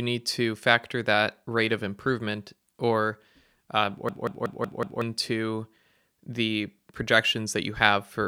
need to factor that rate of improvement or uh, or into the projections that you have for